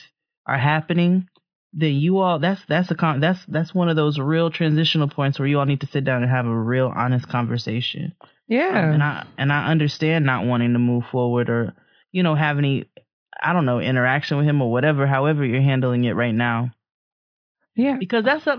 are happening, then you all that's that's a con that's that's one of those real transitional points where you all need to sit down and have a real honest conversation yeah um, and i and i understand not wanting to move forward or you know have any i don't know interaction with him or whatever however you're handling it right now yeah because that's a